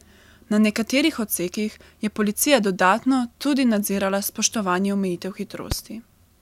Na nekaterih odsekih je policija dodatno tudi nadzirala spoštovanje omejitev hitrosti.